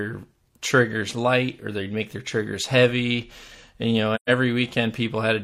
their triggers light or they'd make their triggers heavy. And, you know, every weekend people had a